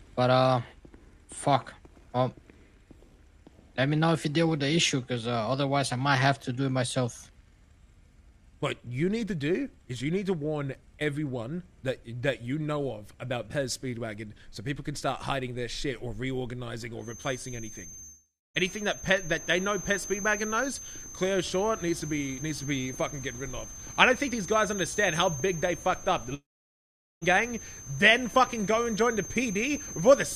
But uh, fuck. let me know if you deal with the issue, because uh, otherwise I might have to do it myself. What you need to do is you need to warn everyone that that you know of about Pez Speedwagon, so people can start hiding their shit or reorganizing or replacing anything. Anything that pet that they know Pez Speedwagon knows, Cleo Short needs to be needs to be fucking getting rid of. I don't think these guys understand how big they fucked up. gang, then fucking go and join the PD with all the secrets